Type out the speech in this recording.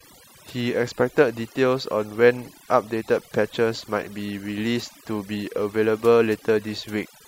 he expected details on when updated patches might be released to be available later this week